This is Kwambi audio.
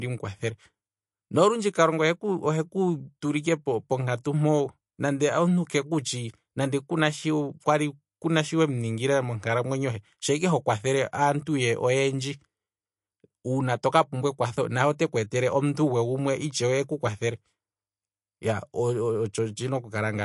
ndimu kwathele, nolundji kalung oheku tula ike po- po- ponkatu mpoo nande omuntu kekutshi, nande kuna shi kwali, nande kuna shi wemu ningila monkalamwenyo he, shaa ike hokwathele aantu ye oyendji nangweye uuna toka pumbwa ekwatho oteku pe aantu ye yeku kwathele, otsho tshina oku kala ngaa.